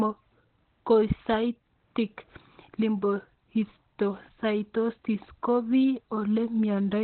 hemophagocytic lymphohistiocytosis ko pee ole miondoi